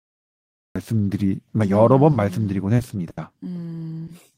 분들에게 말씀드리 뭐 여러 번 말씀드리곤 했습니다. 음,